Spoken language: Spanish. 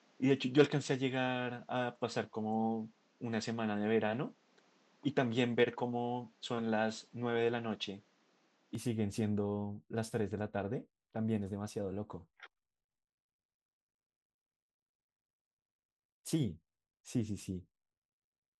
Y de hecho, yo alcancé a llegar a pasar como una semana de verano y también ver cómo son las 9 de la noche y siguen siendo las 3 de la tarde, también es demasiado loco. Sí, sí, sí, sí.